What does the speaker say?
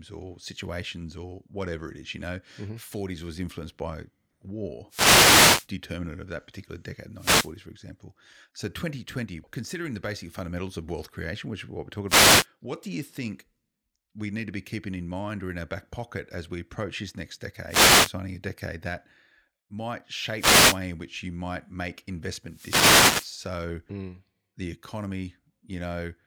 or situations or whatever it is. You know, mm-hmm. 40s was influenced by war, you know, as a big determinant of that particular decade, 1940s, for example. So 2020, considering the basic fundamentals of wealth creation, which is what we're talking about, what do you think we need to be keeping in mind or in our back pocket as we approach this next decade, designing a decade that might shape the way in which you might make investment decisions? So mm. the economy, you know,